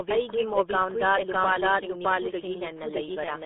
ꯑꯩꯒꯤ ꯃꯣꯕꯤꯀ꯭ꯋꯤꯛ ꯑꯦꯀꯥꯎꯟꯗ ꯂꯨꯄꯥ ꯂꯤꯁꯤꯡ ꯅꯤꯐꯨꯗꯒꯤ ꯍꯦꯟꯅ